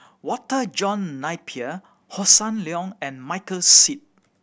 Walter John Napier Hossan Leong and Michael Seet